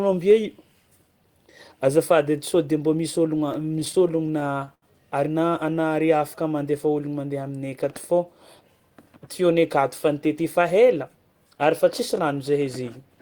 plombier io? Azafady edy sao de mbô misy ôlogna misy ôlona ana- anare afaka mandefa ologno mandeha aminay akato fô tuyau anay akato fa nitete fa ela ary fa tsisy rano zahay zainy,